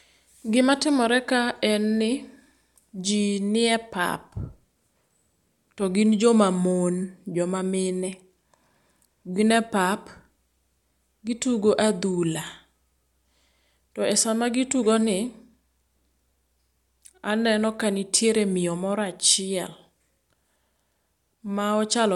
Gima timore ka en ni ji nie epap to gin joma mon joma mine. Gine epap gitugo adhula. To esama gitugoni, aneno ka nitire miyo moro achiel ma ochalo